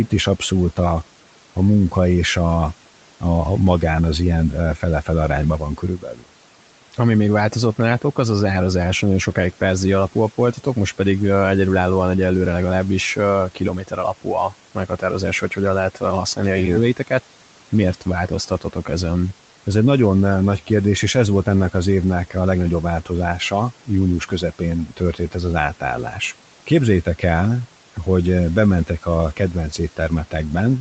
itt is abszolút a, a munka és a, a magán az ilyen eh, fele-fel arányban van körülbelül. Ami még változott nálatok, az az árazás. Nagyon sokáig perzi alapúak voltatok, most pedig egyedülállóan egy előre legalábbis kilométer alapú a meghatározás, hogy hogyan lehet használni a jövőiteket. Miért változtatotok ezen? Ez egy nagyon nagy kérdés, és ez volt ennek az évnek a legnagyobb változása. Június közepén történt ez az átállás. Képzétek el, hogy eh, bementek a kedvenc éttermetekben,